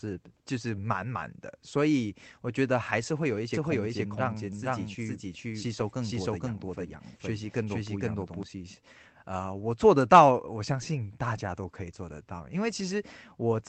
是就是满满的，所以我觉得还是会有一些空间让自己去。吸收更多的养分，学习更多不一样的东西，呃，我做得到，我相信大家都可以做得到。因为其实我